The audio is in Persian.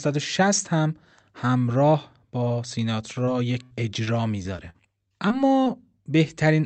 1960 هم همراه با سیناترا یک اجرا میذاره اما بهترین